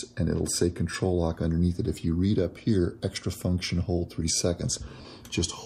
and it'll say control lock underneath it. If you read up here, extra function hold three seconds. Just